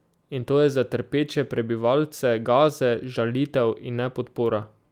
In to je za trpeče prebivalce Gaze žalitev, in ne podpora.